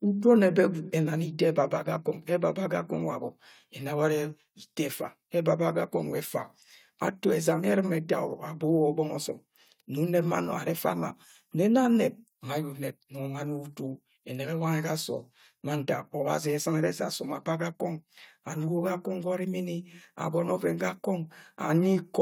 Utu ọnnẹ bẹ gwud ẹnani ito ẹbaba ga kọng. Ẹbaba ga kọng wa bọ? Ẹna warẹ ito ẹfa. Ebaba ga kong wa ẹfa. Ato ẹzam yẹ ẹr̵ima eta wa abo ọbọngọ ọsọm nẹ unẹb ma nọ arẹ fa ana. Nẹ nọ anẹb, aye unẹb, nọngọ ma anugo utu ẹnẹgẹ wangẹ ga sọọd. Ga ntak Ọbazi usang sẹ asọm aba ga kọng. Anugo ga kọng ga ọrimina, ana ọvẹn ga kọng. Ana ikọ